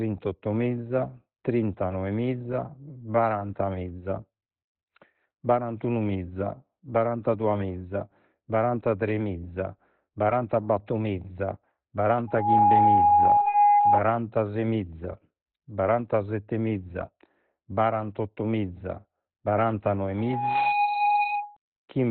trintottomiza trintanoemiza barantamiza barantunumiza barantaduamiza barantatremiza barantabattomiza barantachimbemiza barantasemiza barantasettemiza barantottomiza barantanoemiza